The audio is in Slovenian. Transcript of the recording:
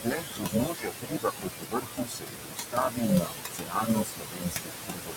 Pogled z vznožja hriba proti vrhu se je ustavil na oceanu slovenskih